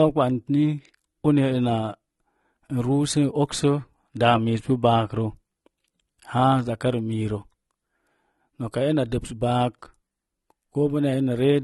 ɓant ni ina uni n ru sə n okso daa miiz pu baakrə haa zakarə miirə noka ena dobs baak ko bəna ya ena ree